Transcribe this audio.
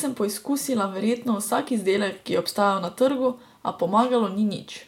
sem poizkusila verjetno vsak izdelek, ki je obstajal na trgu, a pomagalo ni nič.